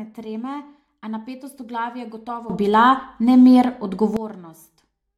treme, a napetost v glavi je gotovo bila, nemir, odgovornost.